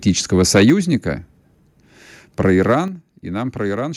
союзника, про Иран. И нам про Иран